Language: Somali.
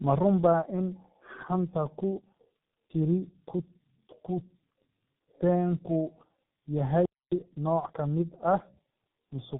Ma runbaa in xanta-ku-tiri-ku-teenku yahay nooc ka mid ah